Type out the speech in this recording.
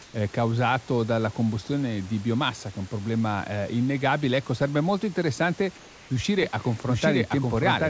eh, causato dalla combustione di biomassa, che è un problema eh, innegabile, ecco, sarebbe molto interessante riuscire a confrontare in tempo reale quello